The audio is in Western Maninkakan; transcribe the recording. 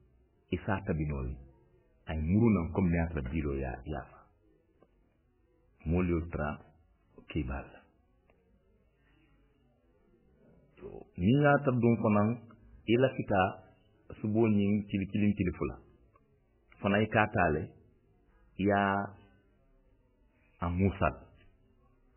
i se a tabi noo le. a ye muruunaŋ komi niŋ a ye a tara bii loŋ i ye a, i ye a faa. moolu ye wo le tara keebaalu la. Iyoo, niŋ ye a tara duŋ fanaŋ i lafita suboo ňiŋ tili kiliŋ, tili fula. wo fanaŋ i ka a taa le; i ye a, a muusali